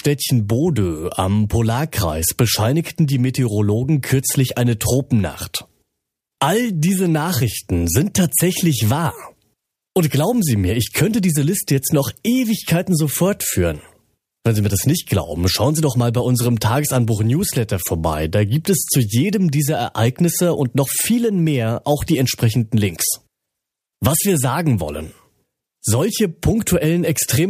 Städtchen Bode am Polarkreis bescheinigten die Meteorologen kürzlich eine Tropennacht. All diese Nachrichten sind tatsächlich wahr. Und glauben Sie mir, ich könnte diese Liste jetzt noch Ewigkeiten so fortführen. Wenn Sie mir das nicht glauben, schauen Sie doch mal bei unserem Tagesanbruch Newsletter vorbei. Da gibt es zu jedem dieser Ereignisse und noch vielen mehr auch die entsprechenden Links. Was wir sagen wollen. Solche punktuellen